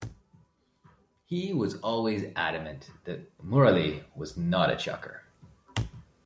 He was always adamant that Murali was not a chucker.